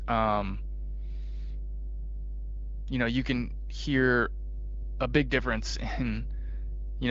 um, you know, you can hear a big difference in, you